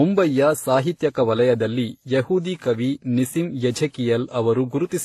ಮುಂಬಯಿಯ ಸಾಹಿತ್ಯಕ ವಲಯದಲ್ಲಿ ಯೆಹೂದಿ ಕವಿ ನಿಸಿಮ್ ಎಝೆಕಿಯೆಲ್ ಅವರು